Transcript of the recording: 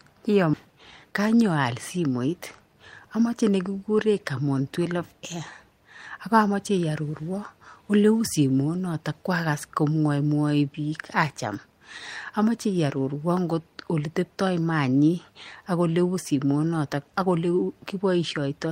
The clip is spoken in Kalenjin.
Iomunee konyo aal simoit omoche nekikuren camon 12AI ak omoche ioruruon ole u simoit noton koakas komwomwoe biik acham omoche iororuon kot oleteptpoo manyin ak ole u simoit noton ak ole kiboishoito